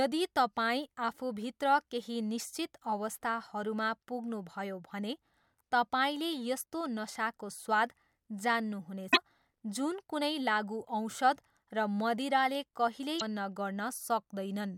यदि तपाईँ आफूभित्र केही निश्चित अवस्थाहरूमा पुग्नुभयो भने तपाईँले यस्तो नसाको स्वाद जान्नुहुनेछ जुन कुनै लागुऔषध र मदिराले कहिल्यै उत्पन्न गर्न सक्दैनन्।